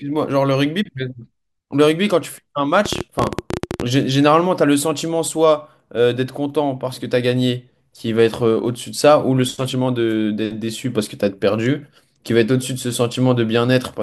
excuse-moi, genre le rugby, le rugby, quand tu fais un match, enfin, gé- généralement, tu as le sentiment soit euh, d'être content parce que tu as gagné, qui va être euh, au-dessus de ça, ou le sentiment de, d'être déçu parce que tu as perdu, qui va être au-dessus de ce sentiment de bien-être parce